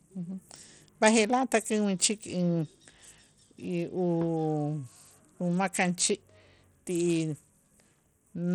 B'aje'laj tak inmächik in y u- umakanchi' ti